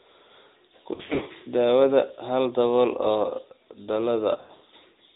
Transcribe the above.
Ku shub daawada hal dabool oo dhalada ah